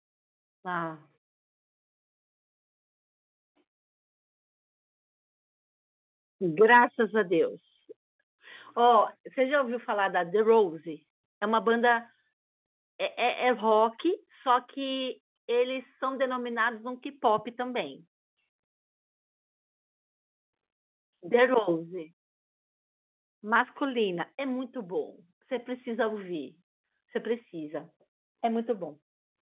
Ah, graças a Deus. Ó, você já ouviu falar da The Rose? É uma banda, é, é- é rock, só que eles são denominados um K-pop também. The Rose, masculina, é muito bom. Você precisa ouvir. Você precisa. É muito bom.